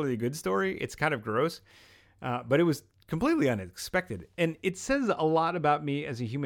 good story. It's kind of gross, uh, but it was completely unexpected. And it says a lot about me as a human